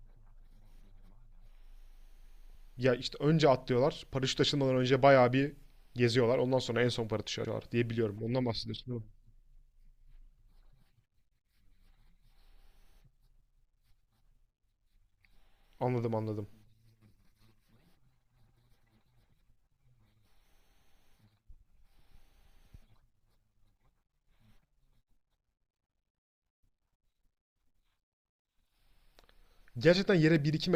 Ya işte önce atlıyorlar. Paraşüt açılmadan önce bayağı bir geziyorlar. Ondan sonra en son paraşütü açıyorlar diye biliyorum. Ondan bahsediyorsun değil mi? Anladım anladım. Gerçekten yere bir iki